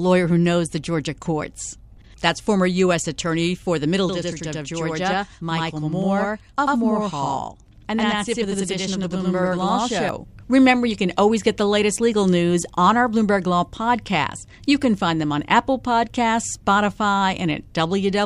lawyer who knows the Georgia courts. That's former U.S. Attorney for the Middle District of Georgia, Michael Moore of Moore Hall. And that's it for this edition of the Bloomberg Law Show. Remember, you can always get the latest legal news on our Bloomberg Law podcast. You can find them on Apple Podcasts, Spotify, and at